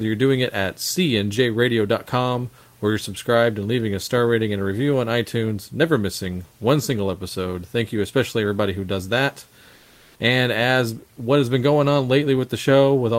you're doing it at cnjradio.com or you're subscribed and leaving a star rating and a review on iTunes, never missing one single episode. Thank you, especially everybody who does that. And as what has been going on lately with the show, with